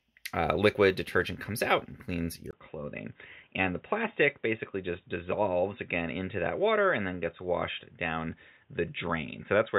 uh, liquid detergent comes out and cleans your clothing. And the plastic basically just dissolves again into that water and then gets washed down the drain. So that's where